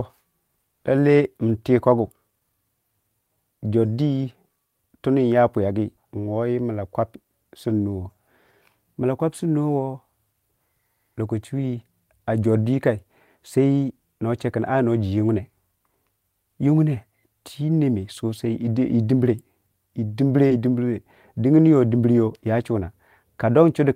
lallai ntikogu Jordi tun nyapuyagi nwooyi illa kwap sur nuwoo milla kwap sur nuwoo lokachi aii Jordi kai sai nochekin noji yungne. yungne wii nemme sosai yii dimbre yiidimbre yudimbre ngin o dimbiryo ya chu- na kadon chudi